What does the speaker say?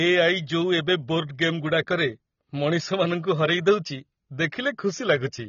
AI. ଯୋଉ ଏବେ board ଗେମ୍‌ଗୁଡ଼ାକରେ ମଣିଷମାନଙ୍କୁ ହରେଇଦଉଚି, ଦେଖିଲେ ଖୁସି ଲାଗୁଚି ।